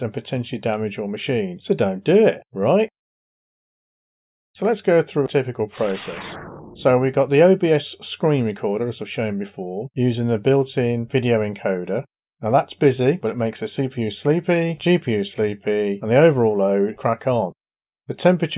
and potentially damage your machine. So don't do it, right? So let's go through a typical process. So we've got the OBS screen recorder, as I've shown before, using the built-in video encoder. Now that's busy, but it makes the CPU sleepy, GPU sleepy, and the overall load crack on. The temperatures